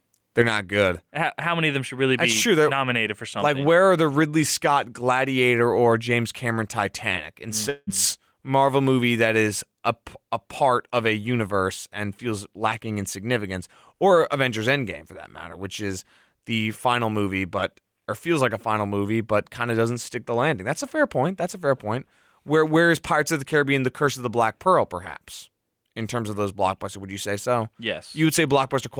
they're not good. How, how many of them should really be that's true, nominated for something? Like, where are the Ridley Scott Gladiator or James Cameron Titanic? Instead, it's Marvel movie that is a, a part of a universe and feels lacking in significance, or Avengers Endgame for that matter, which is the final movie, but or feels like a final movie, but kind of doesn't stick the landing. That's a fair point. That's a fair point. Where where is Pirates of the Caribbean: The Curse of the Black Pearl, perhaps? in terms of those blockbusters. Would you say so? Yes. You would say blockbuster quality